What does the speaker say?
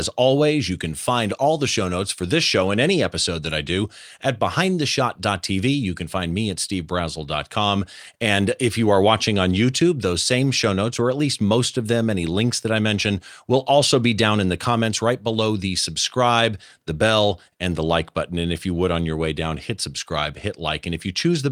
always, you can find all the show notes for this show and any episode that I do at behindtheshot.tv. You can find me at stevebrazill.com. And if you are watching on YouTube, those same show notes, or at least most of them, any links that I mention, will also be down in the comments right below the subscribe, the bell, and the like button. And if you would, on your way down, hit subscribe, hit like. And if you choose the